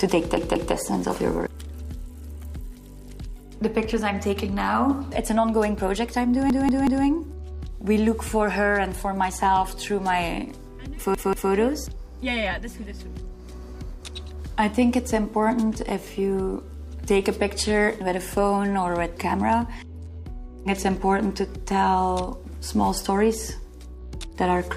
to take distance of your work. The pictures I'm taking now, it's an ongoing project I'm doing we look for her and for myself through my photos. Yeah, yeah, this one, this one. I think it's important if you take a picture with a phone or with camera. It's important to tell small stories that are